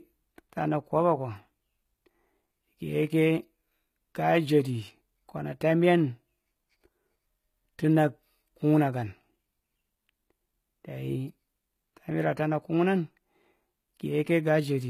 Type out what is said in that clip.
ta nag kobo kwa giyeke gaa jeddi kona taambian tu hneg kugna gan daye taambira ta nag kugnan giyeke gaa jeddi